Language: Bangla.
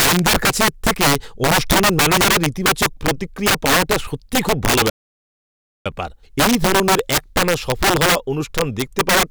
ক্লায়েন্টদের কাছ থেকে অনুষ্ঠানের ম্যানেজারের ইতিবাচক প্রতিক্রিয়া পাওয়াটা সত্যিই খুব ভাল ব্যাপার। এই ধরনের একটানা সফল হওয়া অনুষ্ঠান দেখতে পাওয়াটা